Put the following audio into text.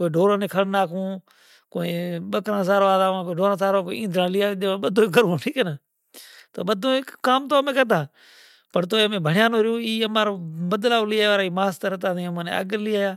تو ڈھور نکارین گاڈھوں کوئی بکرا چڑوا ھوں تو ڈھونر چاڑو ای جالیا دیوے بدھوئے کرووں ٹھیک ھے نا تو بدھوئے اپڑے کام تو کرتا تو پڑں تے بھنڑیا نوں ای امارے بدڑاں لیوارے ماستر ھتا نا امنے آگل لیایاراں۔